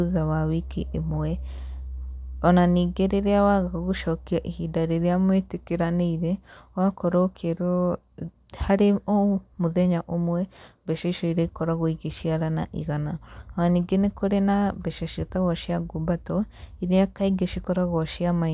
thutha wa wiki ĩmwe, ona ningĩ rĩrĩa waga gũcokia ihinda rĩrĩa mwĩtĩkĩranĩire, ũgakorwo ũkĩirwo harĩ o mũthenya ũmwe, mbeca icio irĩkoragwo ĩgĩciara na igana, ona ningĩ nĩ kũrĩ na mbeca ciĩtagwo cia ngumbato, iria kaingĩ ikoragwo ciama-inĩ